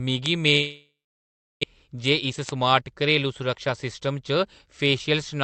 मिगी जे इस स्मार्ट घरेलू सुरक्षा सिस्टमै च फेशियल